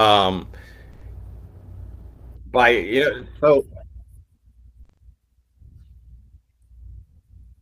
um, by you know so.